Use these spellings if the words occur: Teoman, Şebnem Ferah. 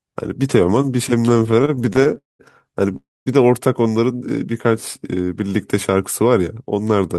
Hani bir Teoman, bir Şebnem Ferah, bir de hani bir de ortak onların e, birkaç e, birlikte şarkısı var ya. Onlar da